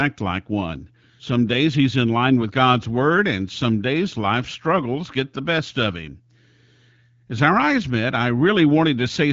act like one. Some days he's in line with God's Word, and some days life struggles get the best of him. As our eyes met, I really wanted to say